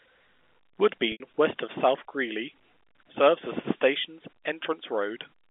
Woodbine west of South Greeley serves as the station's entrance road.